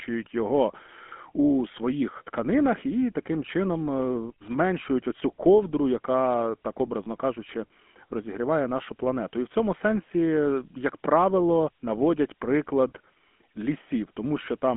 його. У своїх тканинах і таким чином е, зменшують оцю ковдру, яка так образно кажучи розігріває нашу планету. І в цьому сенсі, як правило, наводять приклад лісів, тому що там